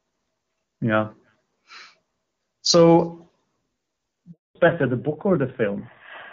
Yeah. So, better, the book or the film?